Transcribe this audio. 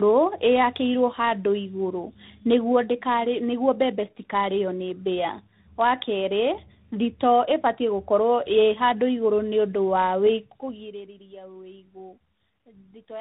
yakĩirwo handũ igũrũ, nĩguo mbembe citikarĩo nĩ mbĩa, wa kerĩ, thitoo ĩbatiĩ gũkorwo ĩ handũ igũrũ nĩ ũndũ wa kũgirĩrĩria wĩigũ, thitoo